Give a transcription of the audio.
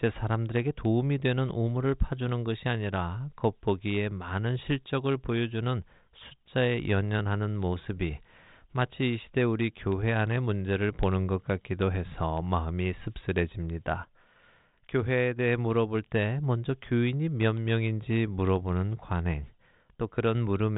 사람들에게 도움이 되는 우물을 파주는 것이 아니라 겉보기에 많은 실적을 보여주는 숫자에 연연하는 모습이 마치 이 시대 우리 교회 안의 문제를 보는 것 같기도 해서 마음이 씁쓸해집니다. 교회에 대해 물어볼 때 먼저 교인이 몇 명인지 물어보는 관행, 또 그런 물음에